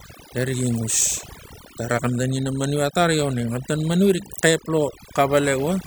eri ingus tara xematan manui ata riga uneng xemation manui rik xep lo xavala vo